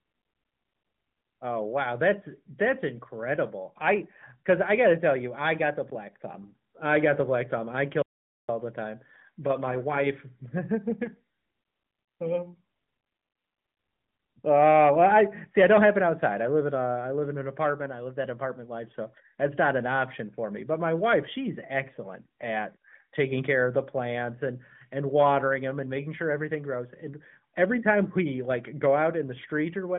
Oh wow, that's that's incredible. I because I gotta tell you, I got the black thumb. I got the black thumb. I kill all the time, but my wife Oh well, I see. I don't have it outside. I live in a. I live in an apartment. I live that apartment life, so that's not an option for me. But my wife, she's excellent at taking care of the plants and and watering them and making sure everything grows. And every time we like go out in the street or